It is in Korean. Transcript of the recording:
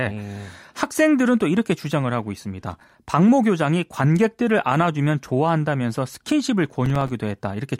음. 학생들은 또 이렇게 주장을 하고 있습니다. 박모 교장이 관객들을 안아주면 좋아한다면서 스킨십을 권유하기도 했다 이렇게